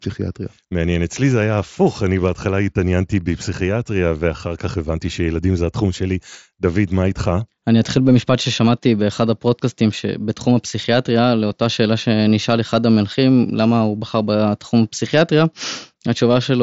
פסיכיאטריה. מעניין, אצלי זה היה הפוך, אני בהתחלה התעניינתי בפסיכיאטריה ואחר כך הבנתי שילדים זה התחום שלי. דוד, מה איתך? אני אתחיל במשפט ששמעתי באחד הפרודקאסטים שבתחום הפסיכיאטריה, לאותה שאלה שנשאל אחד המנחים, למה הוא בחר בתחום הפסיכיאטריה, התשובה שלו